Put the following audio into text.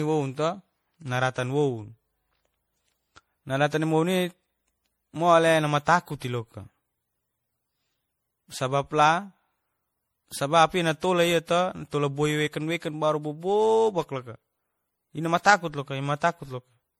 wounto naratan woun nalatan wouni mole namatakuti loka sabap la sabap intolaia tolaia to natola boi wekan wekan baru bobobak laka inamatakut loka imatakut loka